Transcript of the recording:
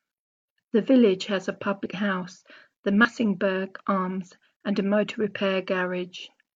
The village has a public house, the Massingberd Arms, and a motor repair garage.